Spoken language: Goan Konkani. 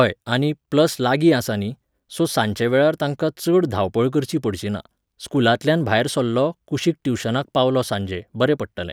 हय आनी, प्लस लागीं आसा न्ही, सो सांचे वेळार ताका चड धांवपळ करची पडची ना, स्कुलांतल्यान भायर सरलो, कुशीक ट्युशनाक पावलो सांजे, बरें पडटलें